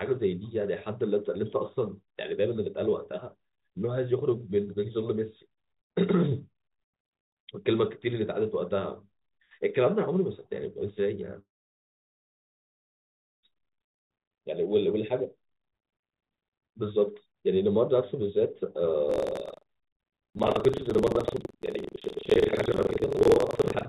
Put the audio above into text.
حاجه زي دي يعني حد اللي انت اللي انت اصلا يعني دايما اللي اتقال وقتها انه عايز يخرج من من ظل ميسي الكلمه الكتير اللي اتقالت وقتها الكلام ده أنا عمري ما صدق يعني ازاي يعني يعني وال- والحاجه بالظبط يعني نيمار نفسه بالذات آه ما اعتقدش ان نيمار نفسه يعني ش- شايف حاجه شبه كده وهو اكتر حد